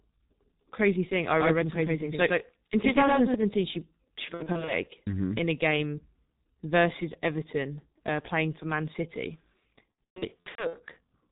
crazy thing. I read some crazy thing. So in 2017, she she broke her leg mm-hmm. in a game versus Everton, uh, playing for Man City, and it took